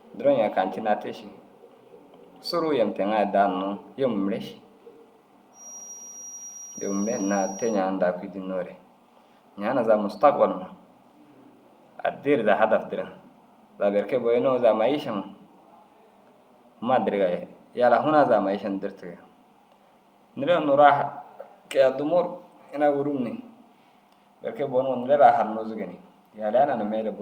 Duro yaa kancinaa te ši suruu yim te ŋa ergaa hinnoo yimuu mire ši. Yimuu mire hinnaa te ñaana dau kûi dînoore ñaana zaga mustagbal ma addii ru daa hadaf dire. Zaga berke boyinoo zaga mayiišama huma diriga ye yala hunaa zaga mayiiša hunduu dirtigaa ye neere unnu raaha ke- i addimuu ru ina wûrum ni berke boniŋoo neere raaha ru nuuzigi ni yaliya naa na meele ru